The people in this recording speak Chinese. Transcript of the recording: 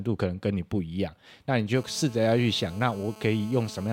度可能跟你不一样，那你就试着要去想，那我可以用什么样